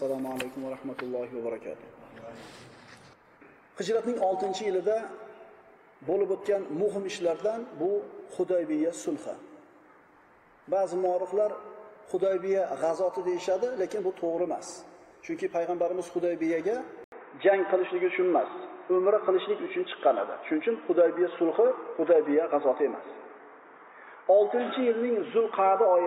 السلام عليكم ورحمة الله وبركاته hijratning 6 yilida bo'lib o'tgan muhim ishlardan bu hudaybiya sulhi ba'zi muoriflar hudaybiya g'azoti deyishadi lekin bu to'g'ri emas chunki payg'ambarimiz hudaybiyaga jang qilishlik uchun emas umra qilishlik uchun chiqqan edi shuning uchun xudoybiya sulhi xudoybiya g'azoti emas oltinchi yilning zulqada